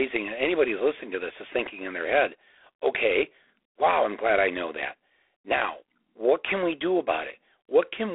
raising anybody who's listening to this is thinking in their head, okay, wow, I'm glad I know that. Now, what can we do about it? What can